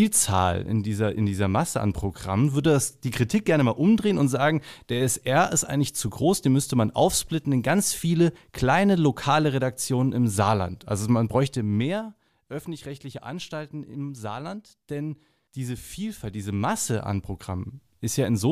Vielzahl, in dieser, in dieser Masse an Programmen, würde das die Kritik gerne mal umdrehen und sagen, der SR ist eigentlich zu groß, den müsste man aufsplitten in ganz viele kleine lokale Redaktionen im Saarland. Also man bräuchte mehr öffentlich-rechtliche Anstalten im Saarland, denn diese Vielfalt, diese Masse an Programmen ist ja insofern